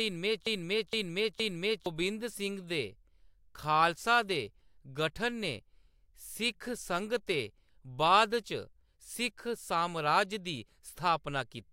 नड़िनुएं गोबिंद सिंह दे खालसा दे गठन ने सिख संघ ते बाद इच सिख सामराज दी स्थापना कीती।